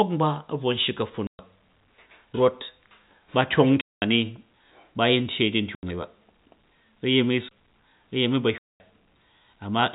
nba a̱ bro nshyi ka̱pffun rot ba tyong nkyang a̱ ni ba yin nfyyei di nfyong i ba, uyemi su uyemi ba amma